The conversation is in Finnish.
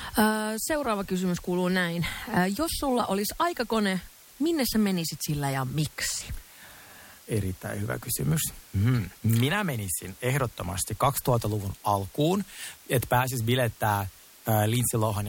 Öö, seuraava kysymys kuuluu näin. Öö, jos sulla olisi aikakone, minne sä menisit sillä ja miksi? Erittäin hyvä kysymys. Hmm. Minä menisin ehdottomasti 2000-luvun alkuun, että pääsis bilettää Lindsay Lohanin